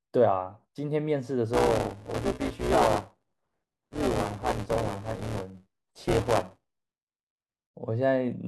对啊，今天面试的时候，我就必须要日文和中文和英文切换。我现在